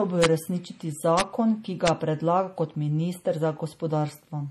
bo uresničiti zakon, ki ga je predlagal kot minister za gospodarstvo.